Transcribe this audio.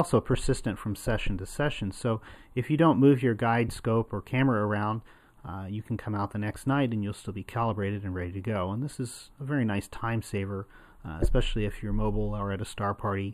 also persistent from session to session, so if you don't move your guide scope or camera around uh, you can come out the next night and you'll still be calibrated and ready to go. And this is a very nice time saver, uh, especially if you're mobile or at a star party.